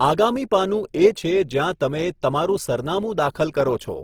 આગામી પાનું એ છે જ્યાં તમે તમારું સરનામું દાખલ કરો છો.